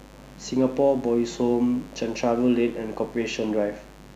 Singapore Boys' Home Chencharu Lane and Corporation Drive